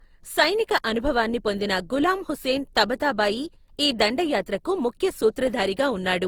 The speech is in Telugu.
సైనిక అనుభవాన్ని పొందిన గులాం హుస్సేన్ తబతాబాయి ఈ దండయాత్రకు ముఖ్య సూత్రధారిగా ఉన్నాడు.